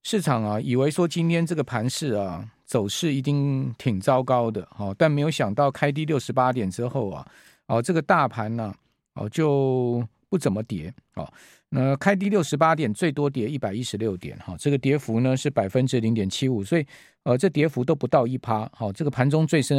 市场啊，以为说今天这个盘市啊，走势一定挺糟糕的。哦，但没有想到开低六十八点之后啊，哦，这个大盘呢，哦就。不怎么跌啊，那开低六十八点，最多跌一百一十六点哈，这个跌幅呢是百分之零点七五，所以呃，这跌幅都不到一趴，好，这个盘中最深的